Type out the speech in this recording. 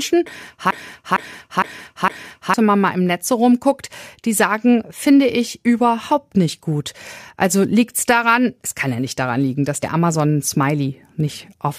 Menschen, hat hast, wenn man mal im Netz so rumguckt, die sagen, Gedanken finde ich überhaupt nicht gut. Also liegt es daran, es kann ja nicht daran liegen, dass der Amazon-Smiley nicht auf,